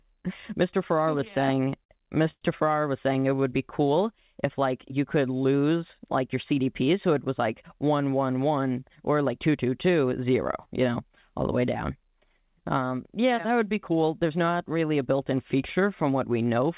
Mr. Farrar was yeah. saying Mr. Farrar was saying it would be cool if like you could lose like your CDP, so it was like one one one or like two two two zero, you know, all the way down. Um, yeah, yeah, that would be cool. There's not really a built-in feature from what we know